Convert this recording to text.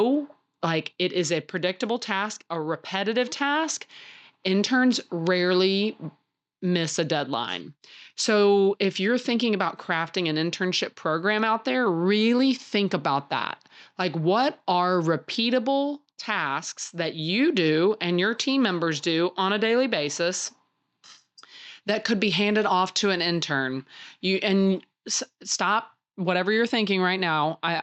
like it is a predictable task, a repetitive task, interns rarely miss a deadline. So if you're thinking about crafting an internship program out there, really think about that. Like what are repeatable tasks that you do and your team members do on a daily basis that could be handed off to an intern. You and s- stop whatever you're thinking right now. I,